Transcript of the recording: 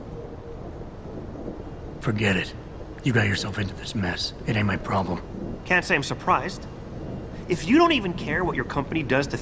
Forget it. You got yourself into this mess. It ain't my problem. Can't say I'm surprised. If you don't even care what your company does to